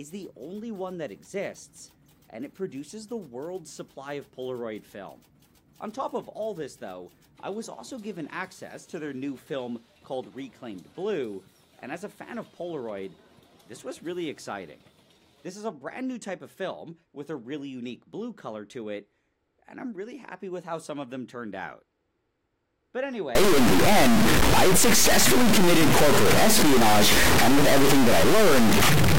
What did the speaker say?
is the only one that exists, and it produces the world's supply of Polaroid film. On top of all this, though, I was also given access to their new film called Reclaimed Blue, and as a fan of Polaroid, this was really exciting. This is a brand new type of film with a really unique blue color to it, and I'm really happy with how some of them turned out. But anyway, in the end, I had successfully committed corporate espionage, and with everything that I learned,